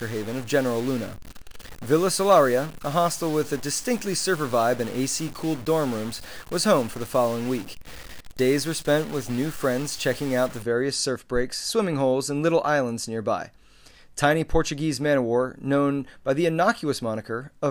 haven of General Luna. Villa Solaria, a hostel with a distinctly surfer vibe and AC cooled dorm rooms, was home for the following week. Days were spent with new friends checking out the various surf breaks, swimming holes, and little islands nearby. Tiny Portuguese man o' war, known by the innocuous moniker